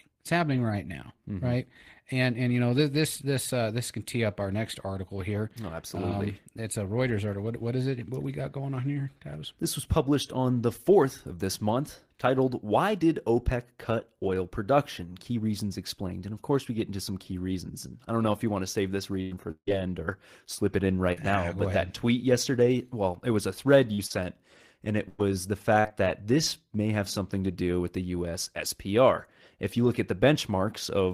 It's happening right now, mm-hmm. right? and and you know this this uh, this can tee up our next article here. No, oh, absolutely. Um, it's a Reuters article. What what is it? What we got going on here, Tabs? This was published on the fourth of this month, titled "Why Did OPEC Cut Oil Production?" Key reasons explained, and of course we get into some key reasons. And I don't know if you want to save this reason for end or slip it in right now. Yeah, but ahead. that tweet yesterday, well, it was a thread you sent, and it was the fact that this may have something to do with the U.S. SPR if you look at the benchmarks of